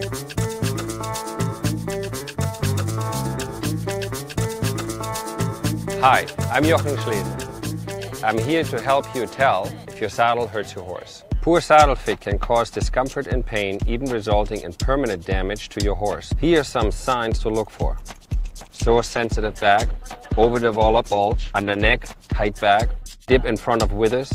I'm Jochen Schleese. I'm here to help you tell if your saddle hurts your horse. Poor saddle fit can cause discomfort and pain, even resulting in permanent damage to your horse. Here are some signs to look for. Sore, sensitive back, over the wallet bulge, under neck, tight back, dip in front of withers,